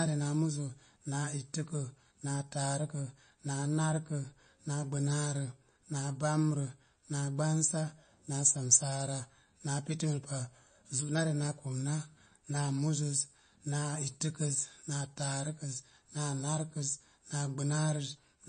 nare naa muzə, naa ittəkə, naa taaruka, naa narkə, naa gbonarə, naa bambrə, naa gbansa, naa samsaara, naa piti muzə paz, zu nare naa komna. Naa muzəz, naa ittəkəz, naa narkəz, naa gbonarəz,